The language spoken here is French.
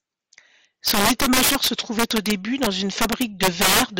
Son état-major se trouvait au début dans une fabrique de verre de